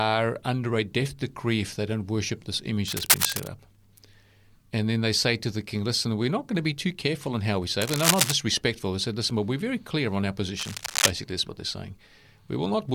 are under a death decree if they don't worship this image that's been set up. And then they say to the king, listen, we're not going to be too careful in how we say it. And they're not disrespectful. They said, listen, but we're very clear on our position. Basically, that's what they're saying. We will not